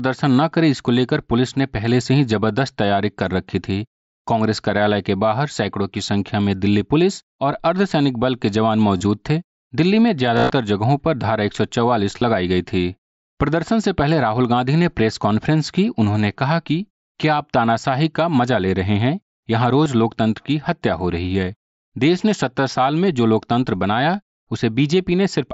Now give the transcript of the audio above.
प्रदर्शन न करे इसको लेकर पुलिस ने पहले से ही जबरदस्त तैयारी कर रखी थी कांग्रेस कार्यालय के बाहर सैकड़ों की संख्या में दिल्ली पुलिस और अर्धसैनिक बल के जवान मौजूद थे दिल्ली में ज्यादातर जगहों पर धारा एक लगाई गई थी प्रदर्शन से पहले राहुल गांधी ने प्रेस कॉन्फ्रेंस की उन्होंने कहा कि क्या आप तानाशाही का मजा ले रहे हैं यहाँ रोज लोकतंत्र की हत्या हो रही है देश ने सत्तर साल में जो लोकतंत्र बनाया उसे बीजेपी ने सिर्फ